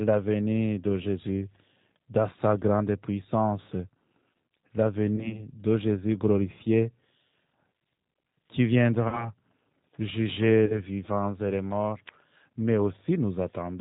l'avenir de Jésus, dans sa grande puissance, l'avenir de Jésus glorifié, qui viendra juger vivants et les morts, mais aussi nous attendons